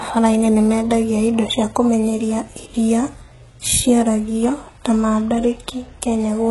barabara-inĩ nĩ mendagia indo cia kũmenyeria iria ciaragio, ta mandarĩki, Kenya